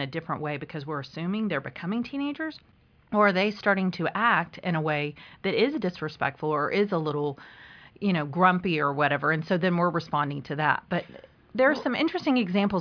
a different way because we're assuming they're becoming teenagers or are they starting to act in a way that is disrespectful or is a little you know grumpy or whatever and so then we're responding to that but there are some interesting examples